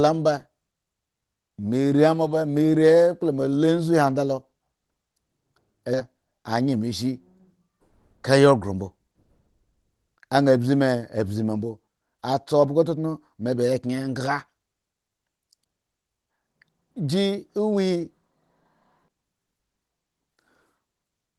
lo amo ba me ri amoba meri ekpla mo loa zuu ondalo ayen me shi kayi ghro mbo anga a bzi me a bzi mbo atsa obgo totno me ba kyen ye auguhre ji unuhi